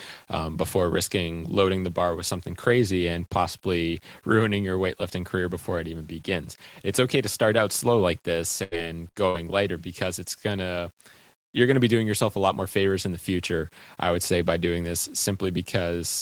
um, before risking loading the bar with something crazy and possibly ruining your weightlifting career before it even begins. It's okay to start out slow like this and going lighter because it's going to you're going to be doing yourself a lot more favors in the future, I would say, by doing this simply because